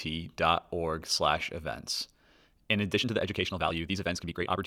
acct.org/events. In addition to the educational value, these events can be great opportunities